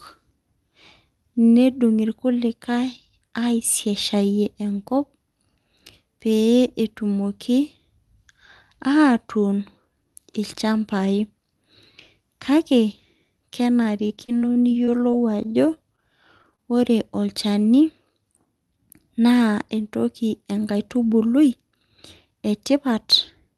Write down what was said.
nedung ikulikae aisaishayie enkop. peyie etumoki atuun ilchampai. kake kenarikino niyiolou ajo, ore olchani naa enkaitubului e tipat